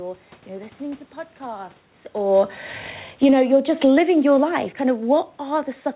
you're, you know, listening to podcasts or, you know, you're just living your life. Kind of what are the subtle